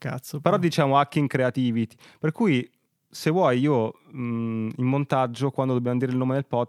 cazzo. Però diciamo hacking creativity. Per cui se vuoi io mh, mm, in montaggio quando dobbiamo dire il nome del